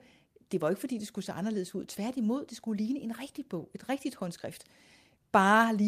Det var ikke, fordi det skulle se anderledes ud. Tværtimod, det skulle ligne en rigtig bog, et rigtigt håndskrift. Bare